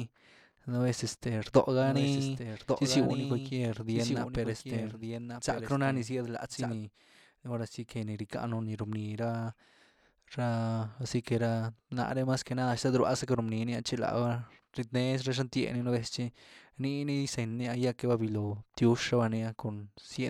nú vez rdógá ni txizyw nii cualquier diend’ah per este. nzack ru na nii zyed latz gy, ni ahora si que ni ryockáhnu nii run bnira ra-ra ahora si que, nare mas que nada xtad-róah zaca run bny ni ah txi lába, rietnee xnantía nii nú vez txi nii ni rzenny ni ah ya que va viló btywx ra bá lany ah cun zyed